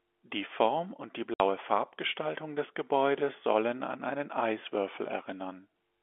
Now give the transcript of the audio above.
Die Form und die blaue Farbgestaltung des Gebäudes sollen an einen Eiswürfel erinnern.